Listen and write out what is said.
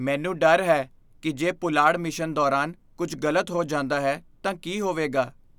ਮੈਨੂੰ ਡਰ ਹੈ ਕਿ ਜੇ ਪੁਲਾੜ ਮਿਸ਼ਨ ਦੌਰਾਨ ਕੁਝ ਗਲਤ ਹੋ ਜਾਂਦਾ ਹੈ ਤਾਂ ਕੀ ਹੋਵੇਗਾ।